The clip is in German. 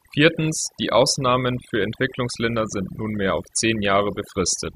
Viertens, die Ausnahmen für Entwicklungsländer sind nunmehr auf zehn Jahre befristet.